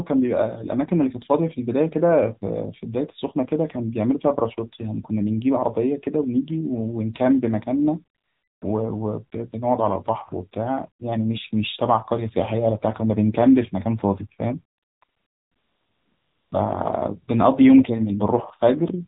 كان بيبقى الاماكن اللي كانت فاضيه في البدايه كده في في بدايه السخنه كده كان بيعملوا فيها باراشوت يعني كنا بنجيب عربيه كده ونيجي ونكامب مكاننا وبنقعد على البحر وبتاع يعني مش مش تبع قريه سياحيه ولا بتاع كنا بنكامب في مكان فاضي فاهم ب- بنقضي يوم كامل بنروح الفجر